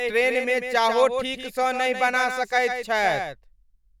एहि ट्रेनमे चाहो ठीकसँ नहि बना सकैत छथि!